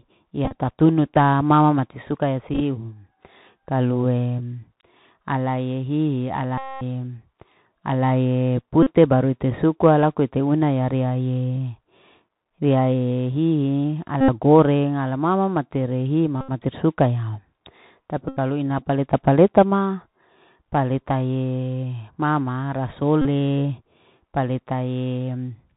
iya tatunu ta mama masi suka ya siu kalue ala ye hihi alae pute baru ute sukue laku ute una ya riaye. riaye hihi ala goreng ala mama matehim mama sesukaya tapi kalu ina palete. paleta ma palete yee mama rasole paleta yemm